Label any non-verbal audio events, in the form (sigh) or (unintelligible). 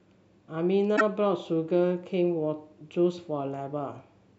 Almina brought Sugar Cane (unintelligible) Juice for Lavar